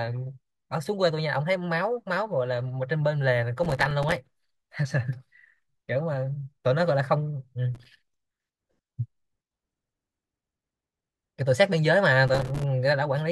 là ở xuống quê tôi nha ông thấy máu máu gọi là một trên bên lề có mùi tanh luôn ấy kiểu mà tụi nó gọi là không ừ, cái tụi sát biên giới mà tụi nó đã quản lý